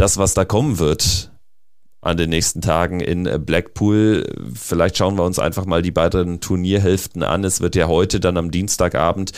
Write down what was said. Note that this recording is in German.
das, was da kommen wird an den nächsten Tagen in Blackpool. Vielleicht schauen wir uns einfach mal die beiden Turnierhälften an. Es wird ja heute dann am Dienstagabend